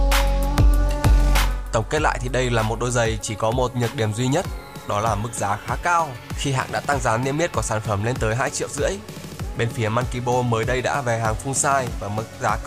Tổng kết lại thì đây là một đôi giày chỉ có một nhược điểm duy nhất, đó là mức giá khá cao khi hãng đã tăng giá niêm yết của sản phẩm lên tới 2 triệu rưỡi. Bên phía Mankibo mới đây đã về hàng full size và mức giá